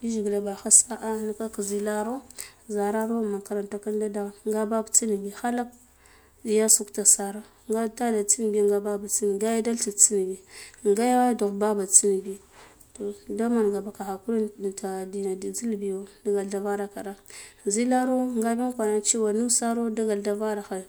yajgile bakla sa'a nikak zilaro zuraro makaranta kindo daghan nga bba tsin biyo halak ya sukte sir nga itar tsin ba nga baba yi tsin bi nga dugh ba ntsin bi to damangaka ba hakuri inta intina za zil biya dagal to da vurakara to zilaro ngabi kwe cewa nusano digalda varakha